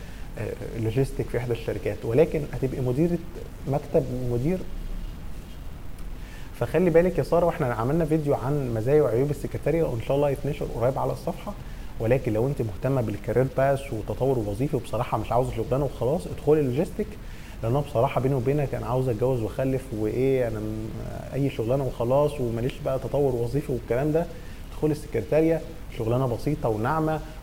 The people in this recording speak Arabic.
لوجيستيك آه، في احدى الشركات ولكن هتبقي مديره مكتب مدير فخلي بالك يا ساره واحنا عملنا فيديو عن مزايا وعيوب السكرتاريه وان شاء الله هيتنشر قريب على الصفحه ولكن لو انت مهتمه بالكارير باس والتطور الوظيفي وبصراحه مش عاوز شغلانه وخلاص ادخلي لوجيستيك لان انا بصراحه بيني وبينك انا عاوز اتجوز واخلف وايه انا اي شغلانه وخلاص وماليش بقى تطور وظيفي والكلام ده دخول السكرتاريه شغلانه بسيطه وناعمه